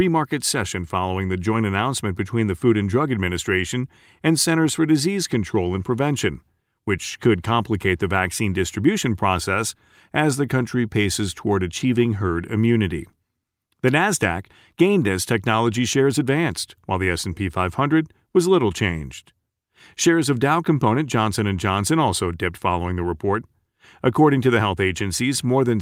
market session following the joint announcement between the Food and Drug Administration and Centers for Disease Control and Prevention, which could complicate the vaccine distribution process as the country paces toward achieving herd immunity. The Nasdaq gained as technology shares advanced, while the S&P 500 was little changed. Shares of Dow component Johnson & Johnson also dipped following the report. According to the health agencies, more than